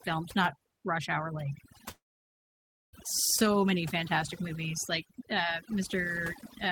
films, not Rush Hour like so many fantastic movies like uh Mr.